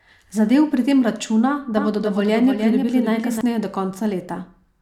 Zadel pri tem računa, da bodo dovoljenje pridobili najkasneje do konca leta.